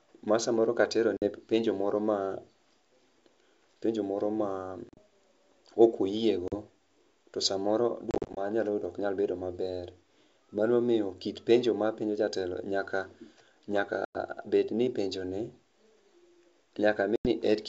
ma samoro katero penjo moro ma penjo moro ma okoyie go to samoro duoko manya yudo onkyal bedo maber. Mano momiyo kit penjo mapenjo jatelo nyaka nyaka bed ni penjo ni nyaka ng'eni en